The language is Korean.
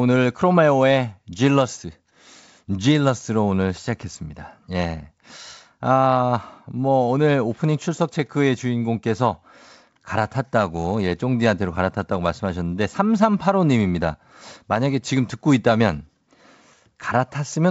오늘 크로마요의 질러스. 질러스로 오늘 시작했습니다. 예. 아, 뭐 오늘 오프닝 출석 체크의 주인공께서 갈아탔다고, 예, 쫑디한테로 갈아탔다고 말씀하셨는데 3385님입니다. 만약에 지금 듣고 있다면 갈아탔으면